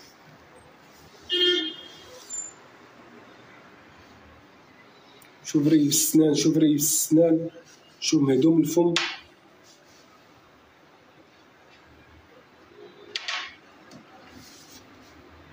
شوف ريف السنان شوف ريف السنان شوف مهدوم الفم